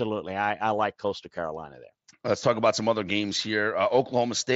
absolutely, I, I like Coastal Carolina there. Let's talk about some other games here. Uh, Oklahoma State